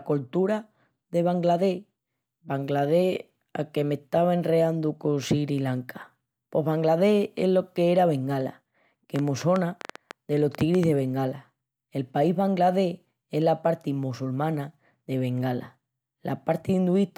coltura de Bangladesh... Bangladesh, a, que m'estava enreandu con Sri Lanka. Pos Bangladesh es lo qu'era Bengala, que mos sona delos tigris de Bengala. El país Bangladesh es la parti mossulmana de Bengala. La parti induista